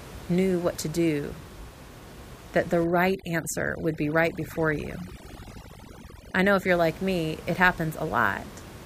knew what to do, that the right answer would be right before you? I know if you're like me, it happens a lot.